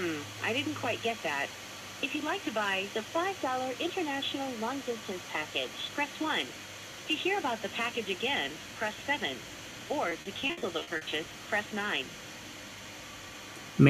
Hmm, I didn't quite get that. If you'd like to buy the $5 International Long Distance Package, press 1. To hear about the package again, press 7. Or to cancel the purchase, press 9.